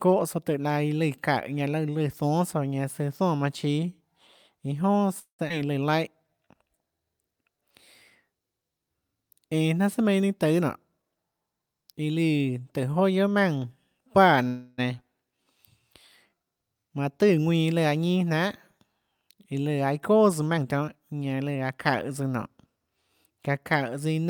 Kóhã tsouã tùhå laã lùã iã çaùhå ñanã láhã lùã zónâ tsouã ñanã søã zónã manã chíâ iâ jonà søã eínã lùã laíhã enå jnanà sùà meinhâ ninã tùâ nonê iâ líã tùhå joà guiohà maùnã páã nenã manã tùã ðuinã iã lùã ñinâ jnanhà iã lùã aå iâ çoà tsøã maùnã tionhâ ñanã ñanã lùã aã çaùhå tsøã nonê çaã çaùhå tsøã iã